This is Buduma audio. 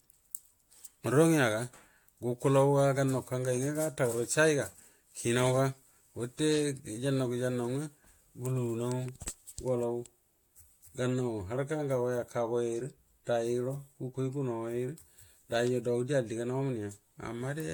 gaw ron ya guku law ga gan naw kanyan gatagar shayi kinaw watə gəjan naw gəjannaw ngwə gulunaw golaw gannaw haraka nga gway a kagu ay ngə day yon guəro gu kiy gunawayrə day yan yai dow die aligaw gan wamuna ya, amma day,